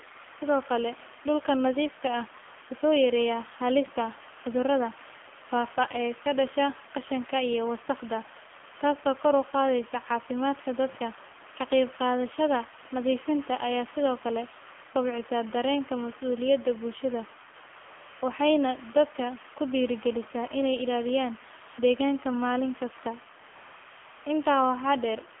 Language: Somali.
Sidoo kale, dhulka nadiifka ah wuxuu yareeyaa halista cudurada faafa ee ka dhasha qashinka iyo wasakhda, taasoo kor u qaadaysa caafimaadka dadka. Ka qayb qaadashada nadiifinta ayaa sidoo kale kobcisa dareenka mas'uuliyadda bulshada, waxayna dadka ku dhiirrigelisaa inay ilaaliyaan deegaanka maalin kasta. Intaa waxaa dheer,